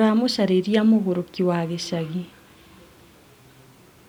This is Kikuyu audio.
ũramũcarĩria mũgũrũki wa gĩcagĩ